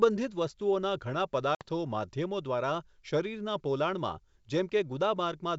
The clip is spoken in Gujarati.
પ્રતિબંધિત વસ્તુઓના ઘણા પદાર્થો માધ્યમો દ્વારા શરીરના પોલાણમાં, જેમ કે ગુદામાર્ગમાં